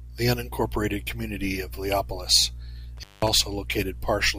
The unincorporated community of Leopolis also located partially